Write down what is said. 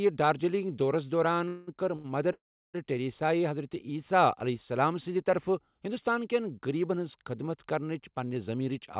دارجلنگ دورَس دوران كٕر مدر ٹریسایہ حضرتِ عیسیٰ سندِ طرفہٕ ہندوستانٕکین غریبَن ہٕنٛز خٔدمَت كرنٕچہِ پننہِ ضمیرٕچہِ